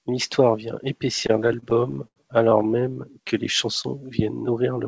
L’histoire vient épaissir l’album alors même que les chansons viennent nourrir le